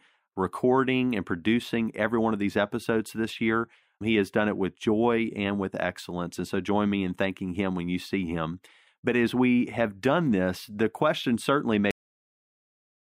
recording and producing every one of these episodes this year. He has done it with joy and with excellence. And so join me in thanking him when you see him. But as we have done this, the question certainly maybe